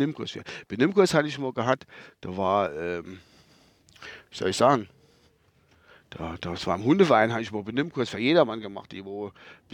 Benimmkurs? Benimmkurs hatte ich mal gehabt, da war, ähm, wie soll ich sagen, da, das war im Hundeverein, habe ich mal Benimmkurs für jedermann gemacht, die wo ein